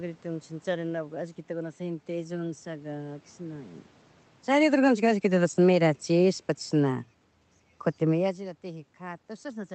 wagritowan chishna charingapak allkitogunaka sentellon nishaka kashna charidorkanchik allkitotash mirachishpa chishna kutin yallita tiyajika katushashi chashna